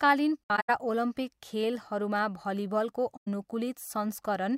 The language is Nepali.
पाराओलम्पिक खेलहरूमा भलिबलको अनुकूलित संस्करण